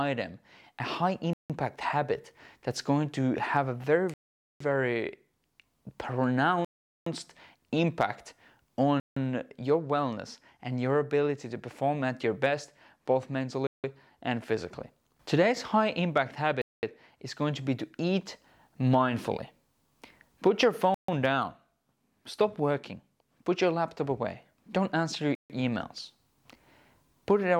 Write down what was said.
item a high impact habit that's going to have a very, very pronounced impact on your wellness and your ability to perform at your best, both mentally and physically. Today's high impact habit is going to be to eat mindfully. Put your phone down, stop working, put your laptop away, don't answer your emails. Put it